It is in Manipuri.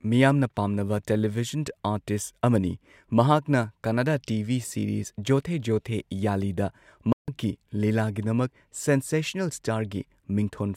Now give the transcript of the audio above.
ꯄꯥꯝꯅꯕ ꯄꯥꯝꯅꯕꯥ ꯇꯦꯂꯤꯚꯤꯖꯟ ꯑꯥꯔꯇꯤꯁꯠ ꯑꯃꯅꯤ, ꯃꯍꯥꯛꯅ ꯀꯟꯅꯗ ꯇꯤ ꯚꯤ ꯁꯤꯔꯤꯁ ꯖꯣꯊꯦ ꯖꯣꯊꯦꯌꯂꯤ ꯗ ꯃꯍꯥꯛꯀꯤ ꯂꯤꯂꯥꯒꯤꯗꯃꯛ ꯁꯦꯟꯁꯦꯁꯅꯦꯜ ꯁ꯭ꯇꯥꯔ ꯒꯤ ꯃꯤꯡꯊꯣꯟ